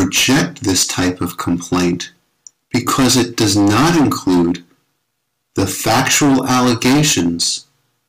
reject this type of complaint because it does not include the factual allegations